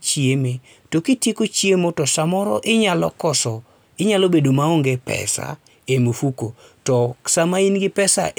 tichieme to kitieko chiemo to samoro inyalo koso inyalo bedo maonge pesa e mifuko, to sama in gi pesa